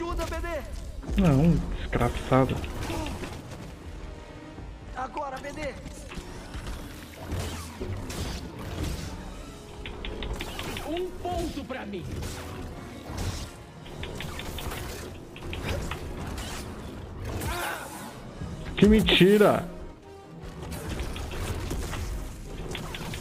Não, desgraçado. vida.